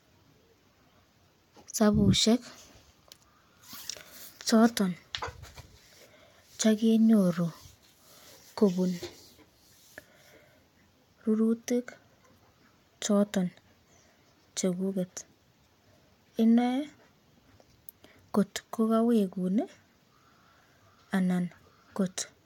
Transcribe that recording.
sabushek choton chekenyoru kobun rurutik choton chekuket inoe kotkokawekun anan kot